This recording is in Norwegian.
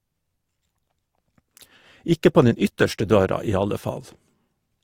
Ikke på den ytterste døra i alle fall.